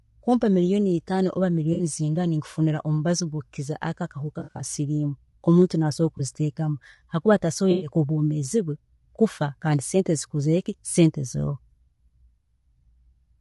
kumpa million itaano oba million zingahaninkufunira omubazi gwa siriimu, omuntu asobola kuziteekamu hakuba tasobola kwiikiriza kufwa kandi sente zikozireki, kandi sente ziroho